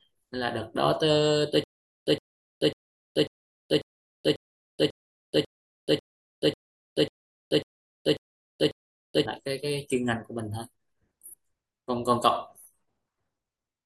nên là đợt đó tớ tớ lại cái cái chuyên ngành của mình thôi còn còn cậu